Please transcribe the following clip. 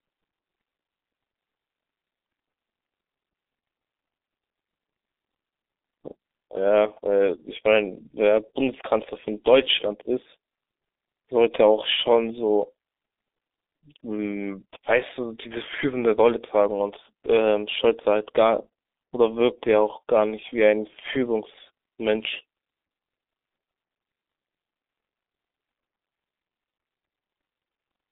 Ja, weil ich meine, wer Bundeskanzler von Deutschland ist, sollte auch schon so, mh, weißt du, diese führende Rolle tragen und ähm, Scholz sah halt gar, oder wirkt ja auch gar nicht wie ein Führungsmensch.